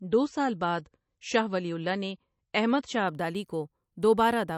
دو سال بعد شاہ ولی اللہ نے احمد شاہ ابدالی کو دوبارہ